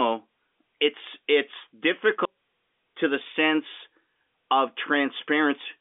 know it's it's difficult to the sense of transparency